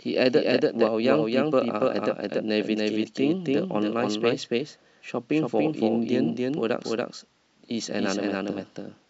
he added that while young people are adept at navigating the online space shopping for Indian products is another matter